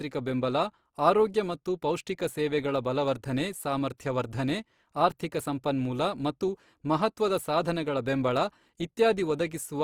ಬೆಂಬಲ, ಆರೋಗ್ಯ ಮತ್ತು ಪೌಷ್ಟಿಕ ಸೇವೆಗಳ ಬಲವರ್ಧನೆ, ಸಾಮರ್ಥ್ಯ ವರ್ಧನೆ, ಆರ್ಥಿಕ ಸಂಪನ್ಮೂಲ ಮತ್ತು ಮಹತ್ವದ ಸಾಧನಗಳ ಬೆಂಬಳ ಇತ್ಯಾದಿ ಒದಗಿಸುವ